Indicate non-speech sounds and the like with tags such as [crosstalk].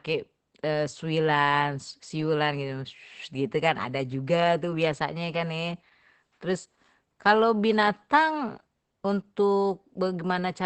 pakai swilan swilan [noise] gitu kan ada juga tuh biasanya kan nih terus kalau binatang untuk bagaimana